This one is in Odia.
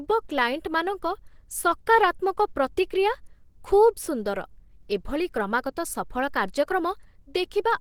କ୍ଲାଏଣ୍ଟମାନଙ୍କ ସକାରାତ୍ମକ ପ୍ରତିକ୍ରିୟା ଖୁବ୍ ସୁନ୍ଦର ଏଭଳି କ୍ରମାଗତ ସଫଳ କାର୍ଯ୍ୟକ୍ରମ ଦେଖିବା